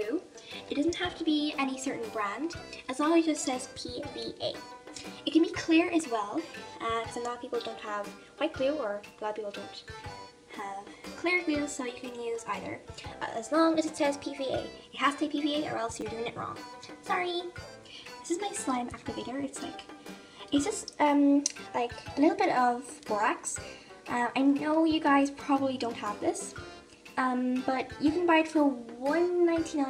It doesn't have to be any certain brand, as long as it just says PVA. It can be clear as well, because uh, a lot of people don't have white glue or a lot of people don't have clear glue, so you can use either, uh, as long as it says PVA. It has to say PVA or else you're doing it wrong. Sorry! This is my slime activator, it's like, it's just um, like a little bit of borax. Uh, I know you guys probably don't have this, um, but you can buy it for $1.99